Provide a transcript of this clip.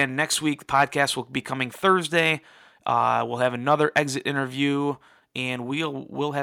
next week, the podcast will be coming Thursday. Uh, we'll have another exit interview, and we'll, we'll have